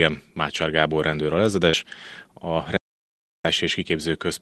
Mácsár Gábor rendőr Lezedes, a Oktatási és Kiképző